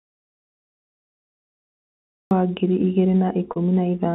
morĩire wa ngiri igĩrĩ na ikũmi na ithano.